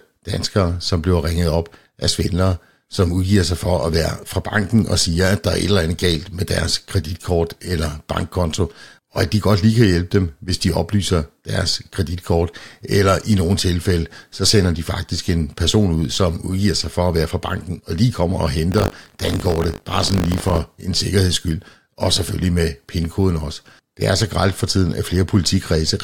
danskere, som bliver ringet op af svindlere, som udgiver sig for at være fra banken og siger, at der er et eller andet galt med deres kreditkort eller bankkonto, og at de godt lige kan hjælpe dem, hvis de oplyser deres kreditkort, eller i nogle tilfælde, så sender de faktisk en person ud, som udgiver sig for at være fra banken, og lige kommer og henter dankortet, bare sådan lige for en sikkerheds skyld, og selvfølgelig med pindkoden også. Det er så grælt for tiden, at flere politikredse